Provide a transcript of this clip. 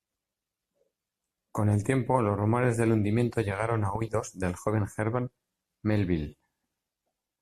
Con el tiempo los rumores del hundimiento llegaron a oídos del joven Herman Melville.